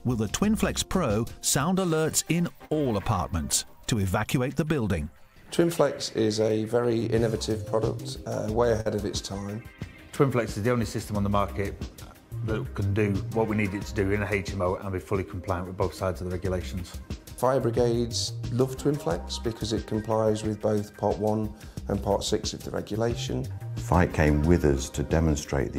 will the TwinFlex Pro sound alerts in all apartments to evacuate the building. TwinFlex is a very innovative product, uh, way ahead of its time. TwinFlex is the only system on the market that can do what we need it to do in a HMO and be fully compliant with both sides of the regulations. Fire brigades love TwinFlex because it complies with both Part 1 and Part 6 of the regulation. Fike came with us to demonstrate the